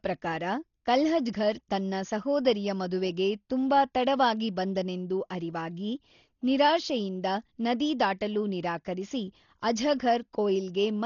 ಪ್ರಕಾರ ಕಲ್ಲಜ್ಹಘರ್ ತನ್ನ ಸಹೋದರಿಯ ಮದುವೆಗೆ ತುಂಬ ತಡವಾಗಿ ಬಂದೆನೆಂದು ಅರಿವಾಗಿ ನಿರಾಶೆಯಿಂದ ನದಿ ದಾಟಲು ನಿರಾಕರಿಸಿ ಅಜ್ಹಘರ್ ಕೋಯಿಲ್ ಗೆ